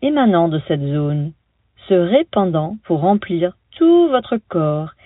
émanant de cette zone, se répandant pour remplir tout votre corps